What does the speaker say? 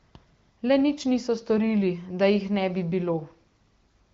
Le nič niso storili, da jih ne bi bilo...